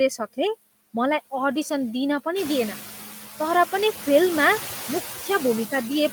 निर्देशकले मलाई अडिसन दिन पनि दिएन तर पनि फिल्ममा मुख्य भूमिका